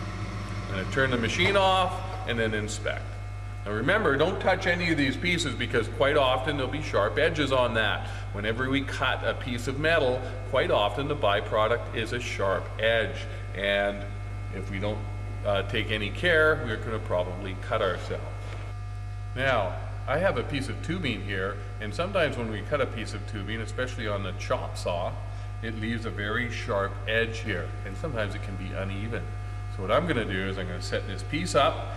I'm going to turn the machine off and then inspect. Now remember, don't touch any of these pieces because quite often there'll be sharp edges on that. Whenever we cut a piece of metal, quite often the byproduct is a sharp edge. And if we don't uh, take any care, we're going to probably cut ourselves. Now, I have a piece of tubing here, and sometimes when we cut a piece of tubing, especially on the chop saw, it leaves a very sharp edge here, and sometimes it can be uneven. So what I'm going to do is I'm going to set this piece up,